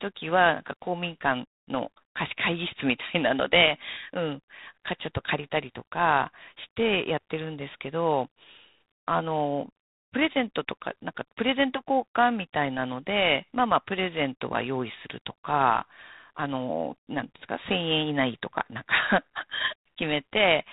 ときは、なんか公民館の貸し会議室みたいなので、うん、か、ちょっと借りたりとか、してやってるんですけど、あの、プレゼントとか、なんかプレゼント交換みたいなので、まあまあプレゼントは用意するとか、あの、なんですか、1000円以内とか、なんか 決めて、